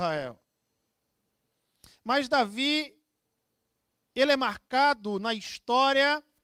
Israel. Mas Davi, ele é marcado na história